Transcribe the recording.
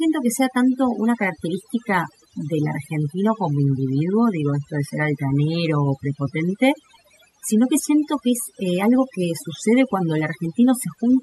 siento que sea tanto una característica del argentino como individuo, digo esto de ser altanero o prepotente, sino que siento que es eh, algo que sucede cuando el argentino se junta